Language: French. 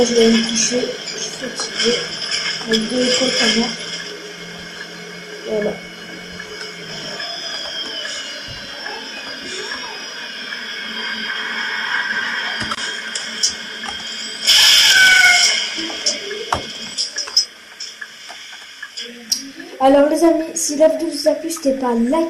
je vais me coucher. Je suis fatigué. Avec deux côtes à moi. Voilà. Alors les amis, si la vidéo vous a plu, n'hésitez pas à liker,